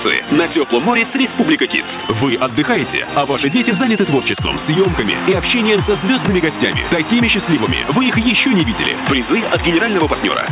Турции, на теплом море с Республика Кидс. Вы отдыхаете, а ваши дети заняты творчеством, съемками и общением со звездными гостями. Такими счастливыми вы их еще не видели. Призы от генерального партнера.